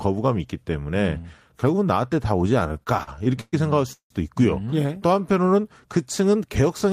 거부감이 있기 때문에 음. 결국은 나한테 다 오지 않을까 이렇게 음. 생각할 수도 있고요. 음. 예. 또 한편으로는 그 층은 개혁 성향이